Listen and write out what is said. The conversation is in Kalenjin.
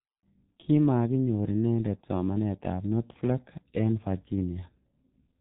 Kimwa kinyor inendet somanet ab Norfolk eng Virginia.